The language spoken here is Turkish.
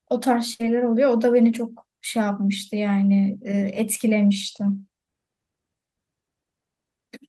O tarz şeyler oluyor. O da beni çok şey yapmıştı yani e, etkilemişti.